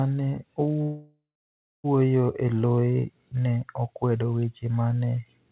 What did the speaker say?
ni e wuoyo e loye ni e okwedo weche ma ni e